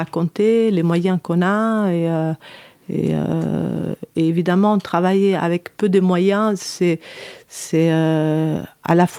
raconter, les moyens qu'on a, et, évidemment, travailler avec peu de moyens, c'est à la fois